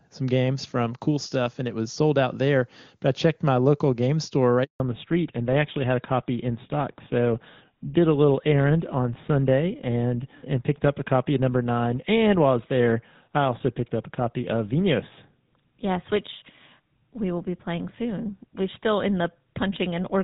some games from Cool Stuff, and it was sold out there. But I checked my local game store right down the street, and they actually had a copy in stock. So did a little errand on Sunday and and picked up a copy of number nine. And while I was there, I also picked up a copy of Vinhos. Yes, which we will be playing soon. We're still in the punching and